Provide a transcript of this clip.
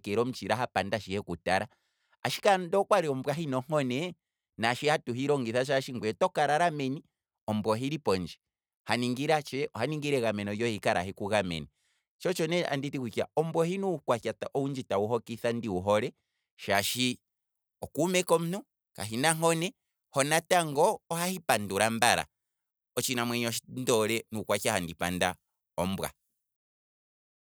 tekele omutshila ha panda shi heku tala, ashike ando okwali ombwa hina onkone naashi hatu hi longitha shaashi ngweye otoka lala meni, ombwa ohili pondje, ha ningila tshee, oha ningila egameno lyohe, hi kale tahi ku gamene, tsho otsho ne anditi kutya ombwa ohina uukwatya owundji tawu hokitha ndiwu hole shaashi okuume komuntu, ka hina nkone, ho natango ohahi pandula mbala, otshinamwenyo sho ndoole nuukwatya handi panda, ombwa.